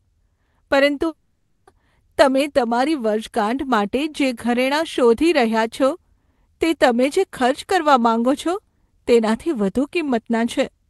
પરંતુ તમે તમારી વર્ષગાંઠ માટે જે ઘરેણાં શોધી રહ્યા છો, તે તમે જે ખર્ચ કરવા માંગો છો, તેનાથી વધુ કિંમતનાં છે.